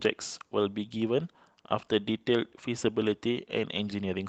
projects will be given after detailed feasibility and engineering